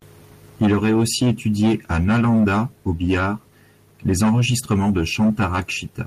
Il aurait aussi étudié à Nâlandâ au Bihar les enseignements de Shantarâkshita.